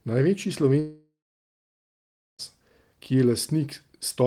Največji slovenski ki je lastnik